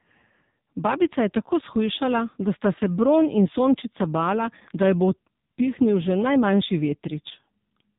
Babica je tako shujšala, da sta se Bron in Sončnica bala, da jo bo odpihnil že najmanjši vetrič.